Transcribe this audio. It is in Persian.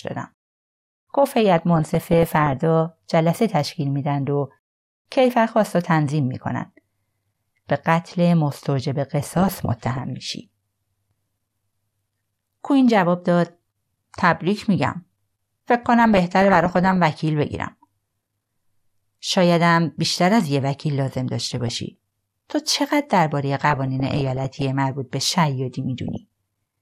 دادم. گفت منصفه فردا جلسه تشکیل میدند و کیفر خواست و تنظیم میکنند. به قتل مستوجب قصاص متهم میشی. کوین جواب داد تبریک میگم. فکر کنم بهتره برای خودم وکیل بگیرم. شایدم بیشتر از یه وکیل لازم داشته باشی تو چقدر درباره قوانین ایالتی مربوط به شیادی میدونی